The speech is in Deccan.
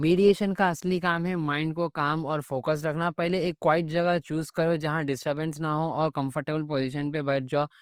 میڈیٹیشن کا اصلی کام ہے مائنڈ کو کالم اور فوکس رکھنا۔ پہلے ایک کوائٹ جگہ چوز کرو جہاں ڈسٹرابنس نہ ہو اور کمفرٹیبل پوزیشن پہ بیٹھ جاؤ۔